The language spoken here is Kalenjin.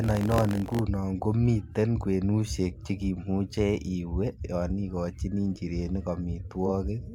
oinonii ngunon komiten kwenushek chekimuche iwee youn igochinii njirenik omitwokik